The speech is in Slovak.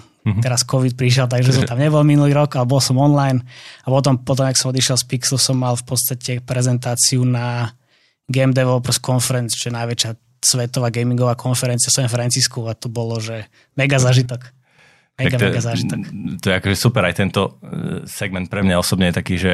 mm-hmm. teraz COVID prišiel, takže som tam nebol minulý rok, ale bol som online. A potom, potom ak som odišiel z Pixel, som mal v podstate prezentáciu na Game Developers Conference, čo je najväčšia svetová gamingová konferencia v San Francisku a to bolo, že mega mhm. zažitok. Mega, to, mega zážitok. To je akože super, aj tento e, segment pre mňa osobne je taký, že